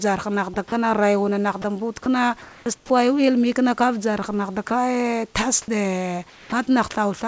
vjarha kana rayuwa hah da mbaud kana aste kayu elmikana nadaah tasdle kata